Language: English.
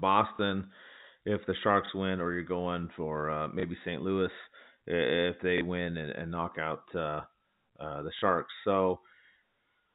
Boston if the Sharks win, or you're going for uh, maybe St. Louis if they win and, and knock out uh, uh the Sharks. So